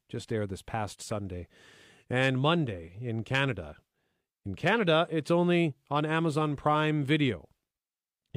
just aired this past Sunday and Monday in Canada. In Canada, it's only on Amazon Prime Video. You